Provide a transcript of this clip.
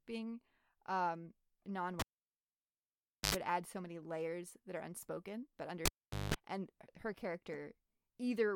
being um, non-white would add so many layers that are unspoken but understood and her character either